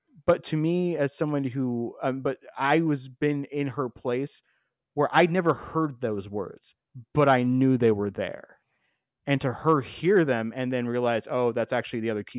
But to me as someone who um, but I was been in her place where I would never heard those words but I knew they were there. And to her hear them and then realize, oh, that's actually the other